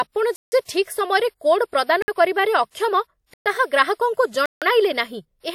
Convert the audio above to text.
ଆପଣ ଯେ ଠିକ୍ ସମୟରେ କୋଡ୍ ପ୍ରଦାନ କରିବାରେ ଅକ୍ଷମ, ତାହା ଗ୍ରାହକଙ୍କୁ ଜଣାଇଲେ ନାହିଁ,